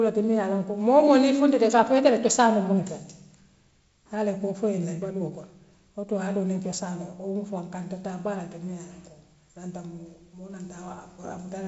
kuuleti muŋ yaa loŋ ko moo moo niŋ i funtita issa foo itele cossaanoo kuntu ati yaa loŋ koo foo ila baluuo kono woto haadoo niŋ cosaanoo woo muŋ foo a kantata baa le ate muŋ yaa la loŋ koo kantamuu moo ŋonta woo puri amuta